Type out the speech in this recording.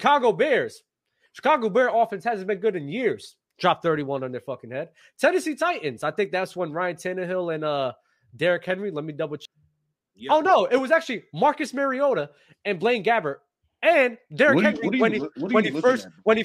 Chicago Bears Chicago Bear offense hasn't been good in years. Drop 31 on their fucking head. Tennessee Titans. I think that's when Ryan Tannehill and uh Derrick Henry. Let me double check. Yep. Oh no, it was actually Marcus Mariota and Blaine Gabbert and Derrick you, Henry when he, when he first at? when he